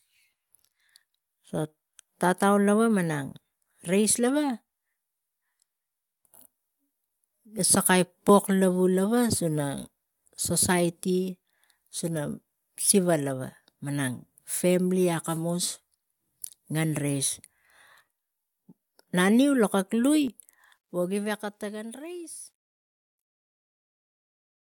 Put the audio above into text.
Lo tatau lava, reis lava ga sakai pok lavu lava tang society siva lava, gan femili akamus ngen reis. Naniu lo kak lui vogi veko tokon reis